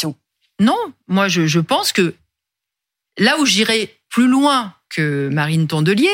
Non, moi, je, pense que là où j'irai plus loin que Marine Tondelier,